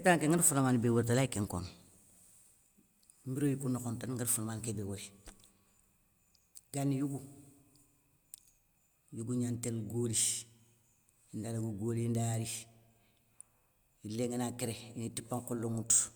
Kéta nké, ngari folamané bé wori ta lay kén nkono. Mbiréyou kou nokho tane nguéri fo lamané ké bé wori. Gani yigou, yigou gnatél goli, indadaga goli. inda ri, yilé ngana kéré, ini tipa nkholoun ŋwoutou